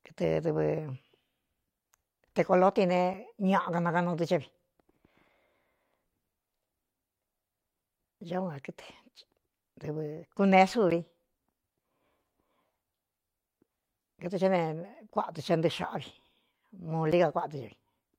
kɨtɨ dɨvɨ te koló ti ne ñaꞌa kanakánadɨ́ ché vi a ú nakɨ dɨvɨ kuneé súvi katɨ é ne kuaꞌatu xhe ntɨɨ xaꞌá vi mu lí ka kuāꞌa tɨ cha vi.